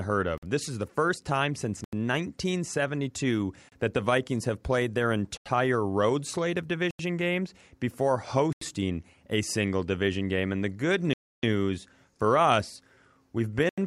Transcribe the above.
unheard of. This is the first time since 1972 that the Vikings have played their entire road slate of division games before hosting a single division game. And the good news for us, we've been